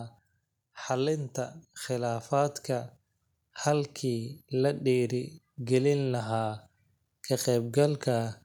xallinta khilaafaadka halkii la dhiirigelin lahaa ka qaybgalka